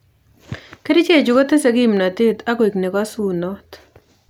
Kerichek chu kotese kimnotet, ak koik nekasunot